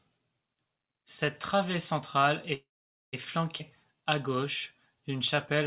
Cette travée centrale est flanquée, à gauche, d'une chapelle